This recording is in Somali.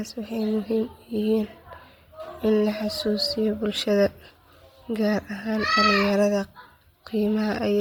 waxay muhiim u yihiin in la xasuusiyo bulshada gaar ahaan dhalinyarada qiimaha ay